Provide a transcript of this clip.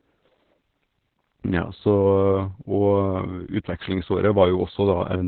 Nja, så og utvekslingsåret var jo også da en...